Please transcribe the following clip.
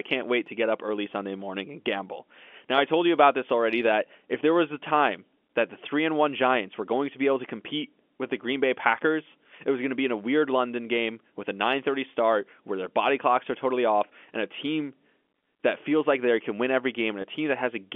can't wait to get up early Sunday morning and gamble. Now I told you about this already that if there was a time that the 3 and 1 Giants were going to be able to compete with the Green Bay Packers, it was going to be in a weird London game with a 9:30 start where their body clocks are totally off and a team that feels like they can win every game and a team that has a